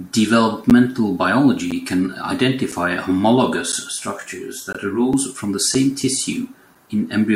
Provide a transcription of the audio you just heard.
Developmental biology can identify homologous structures that arose from the same tissue in